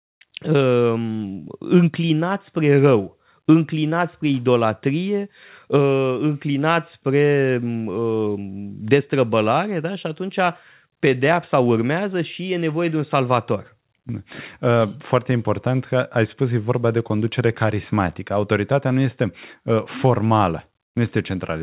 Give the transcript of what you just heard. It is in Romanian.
um, uh, înclinat spre rău înclinați spre idolatrie, înclinați spre destrăbălare da? și atunci pedeapsa urmează și e nevoie de un salvator. Da. Uh, foarte important că ai spus e vorba de conducere carismatică. Autoritatea nu este uh, formală, nu este centralizată,